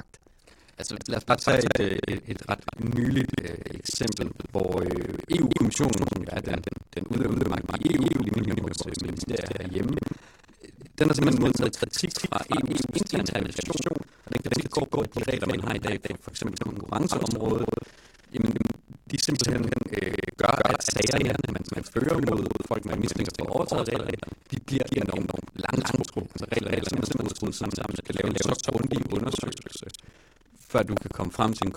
magt? Altså lad os bare tage et, øh, et, et ret nyligt øh, eksempel, hvor øh, EU-kommissionen, som jo er den, den udøvende magt i EU på linje med vores øh, ministerier herhjemme, øh, den har simpelthen modtaget kritik fra EU's interne revision, og den kritik går på, at de regler, man har i dag for for eksempel konkurrenceområdet, jamen de simpelthen øh, gør, at sagerne, man skal føre mod folk, man mistænker for at overtræde reglerne, de bliver enormt langtrukne. Altså reglerne er simpelthen skruet sådan sammen, at du skal lave en så grundig undersøgelse, før du kan komme frem til en